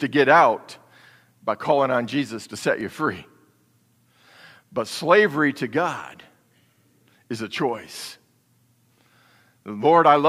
to get out by calling on Jesus to set you free. But slavery to God is a choice. Lord, I love